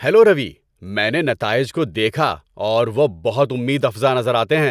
Hello Ravi, میں نے نتائج کو دیکھا اور وہ بہت امید افزا نظر آتے ہیں۔